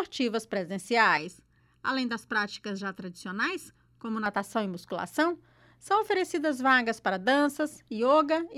esportivas presenciais. Além das práticas já tradicionais, como natação e musculação, são oferecidas vagas para danças, yoga e